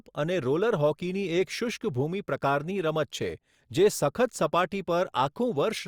અને રોલર હોકીની એક શુષ્ક ભૂમિ પ્રકારની રમત છે, જે સખત સપાટી પર આખું વર્ષ